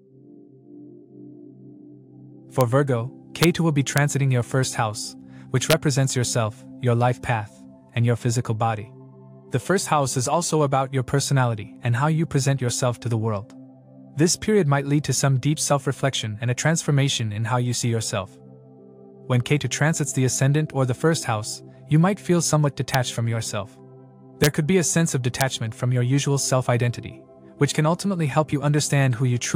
For Virgo, Ketu will be transiting your first house, which represents yourself, your life path, and your physical body. The first house is also about your personality and how you present yourself to the world. This period might lead to some deep self reflection and a transformation in how you see yourself. When Ketu transits the ascendant or the first house, you might feel somewhat detached from yourself. There could be a sense of detachment from your usual self identity, which can ultimately help you understand who you